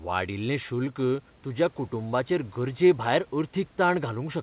वाडील्ले शुल्क तुज्या कुटुंबाचेर गरजे भायर अर्थीक ताण घालूंक